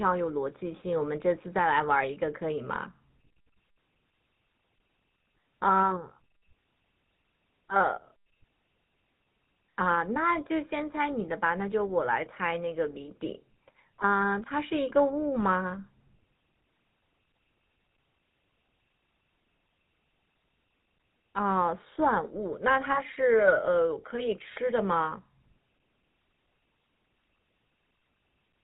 常有逻辑性。我们这次再来玩儿一个，可以吗？啊，呃，啊，那就先猜你的吧，那就我来猜那个谜底。啊，它是一个物吗？啊，算物。那它是呃可以吃的吗？